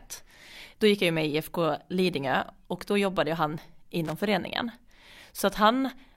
då gick jag ju med i IFK Lidingö och då jobbade ju han inom föreningen. Så att han